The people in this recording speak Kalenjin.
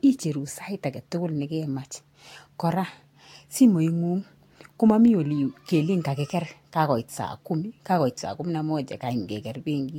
icheruu sait agetukul nekemach, koraa simoit nguu komomii ole kelelen kakiker kakoit saa komi kakoit saa komi na moja kakoam keker benkit